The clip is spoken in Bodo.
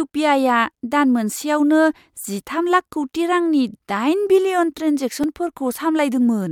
पि आइआ दान मोनसेयावनो जिथाम लाख कौटि रांनि दाइन बिलियन ट्रेन्जेकशनफोरखौ सामलायदोंमोन।